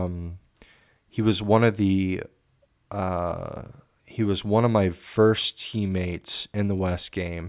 um, he was one of the uh, he was one of my first teammates in the West game.